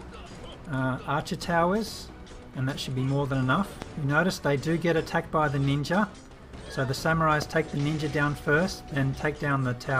uh, archer towers and that should be more than enough. You notice they do get attacked by the ninja so the samurais take the ninja down first then take down the tower.